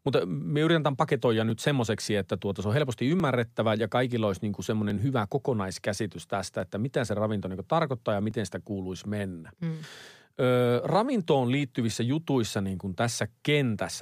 Mutta me yritän paketoida nyt semmoiseksi, että tuota, se on helposti ymmärrettävä ja kaikilla olisi niin kuin semmoinen hyvä kokonaiskäsitys tästä, että mitä se ravinto niin tarkoittaa ja miten sitä kuuluisi mennä. Mm. Öö, ravintoon liittyvissä jutuissa niin kuin tässä kentässä,